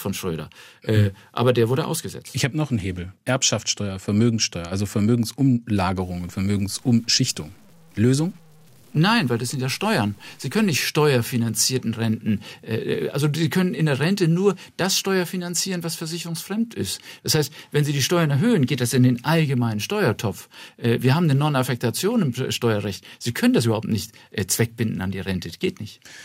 von Schröder. Äh, mhm. aber der wurde ausgesetzt. Ich habe noch einen Hebel. Erbschaftssteuer, Vermögenssteuer, also Vermögensumlagerung und Vermögensumschichtung. Lösung? Nein, weil das sind ja Steuern. Sie können nicht steuerfinanzierten Renten. Äh, also Sie können in der Rente nur das steuerfinanzieren, was versicherungsfremd ist. Das heißt, wenn Sie die Steuern erhöhen, geht das in den allgemeinen Steuertopf. Äh, wir haben eine Non-Affektation im Steuerrecht. Sie können das überhaupt nicht äh, zweckbinden an die Rente. Das geht nicht.